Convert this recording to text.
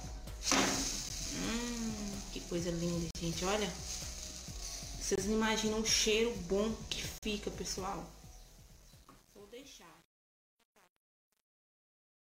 Hum, que coisa linda, gente, olha. Vocês não imaginam o cheiro bom que fica, pessoal. Vou deixar fritar do outro lado e já